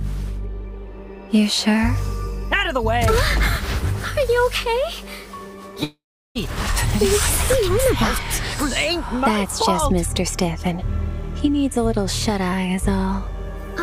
You sure? Out of the way! Are you okay? Get That's just Mr. Stefan. He needs a little shut eye, is all. Uh,